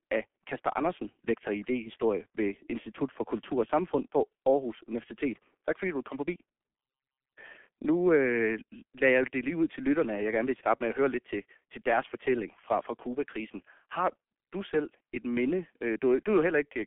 af Kasper Andersen, lektor i idéhistorie ved Institut for Kultur og Samfund på Aarhus Universitet. Tak fordi du kom forbi. Nu øh, lader jeg det lige ud til lytterne, jeg gerne vil starte med at høre lidt til, til deres fortælling fra, fra Kuba-krisen. Har du selv et minde? Øh, du, du er jo heller ikke øh,